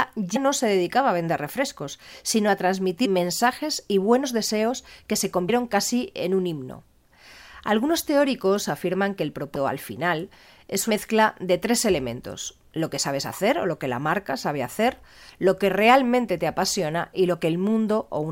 ya no se dedicaba a vender refrescos, sino a transmitir mensajes y buenos deseos que se convirtieron casi en un himno. Algunos teóricos afirman que el propósito, al final, es mezcla de tres elementos, lo que sabes hacer o lo que la marca sabe hacer, lo que realmente te apasiona y lo que el mundo o